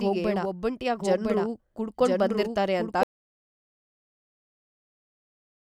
ಒಬ್ಬಂಟಿಯಾಗ್ ಹೋಗ್ಬೇಡ. ಜನ್ರು ಕುಡ್ಕೊಂಡು ಬಂದಿರ್ತಾರೆ ಅಂತ